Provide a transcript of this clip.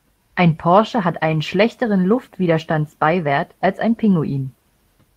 Ein Porsche hat einen schlechteren Luftwiderstandsbeiwert als ein Pinguin.